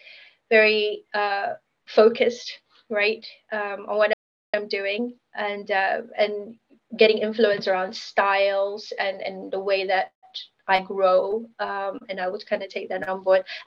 very uh, focused, right, um, on what I'm doing and, uh, and getting influence around styles and, and the way that I grow, um, and I would kind of take that on board.